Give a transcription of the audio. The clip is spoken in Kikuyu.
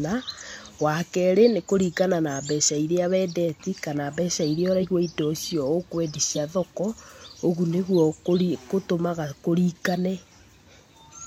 Wa keerĩ nĩ kũringana na mbeca iria wendetie kana mbeca iria ũraigua indo icio ũkwendi cia thoko, ũguo nĩguo gũtũmaga kũringane.